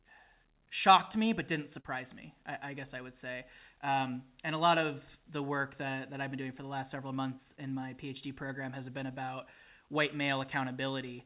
shocked me, but didn't surprise me, I, I guess I would say. Um, and a lot of the work that, that I've been doing for the last several months in my PhD program has been about white male accountability